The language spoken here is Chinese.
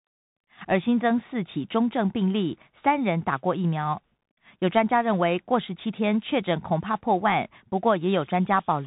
而新增四起中症病例，三人打过疫苗。有专家认为，过十七天确诊恐怕破万，不过也有专家保